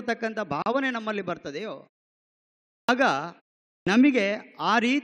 ಅನ್ನತಕ್ಕಂಥ ಭಾವನೆ ನಮ್ಮಲ್ಲಿ ಬರ್ತದೆಯೋ ಆಗ ನಮಗೆ ಆ ರೀತಿಯ